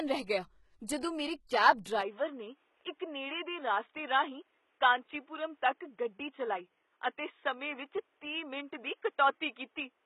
ਰਹਿ ਗਿਆ ਜਦੋਂ ਮੇਰੇ ਕੈਬ ਡਰਾਈਵਰ ਨੇ ਇੱਕ ਨੇੜੇ ਦੇ ਰਾਸਤੇ ਰਾਹੀਂ ਕਾਂਚੀਪੁਰਮ ਤੱਕ ਗੱਡੀ ਚੱਲਾਈ ਅਤੇ ਸਮੇਂ ਵਿੱਚ ਤੀਹ ਮਿੰਟ ਦੀ ਕਟੌਤੀ ਕੀਤੀ!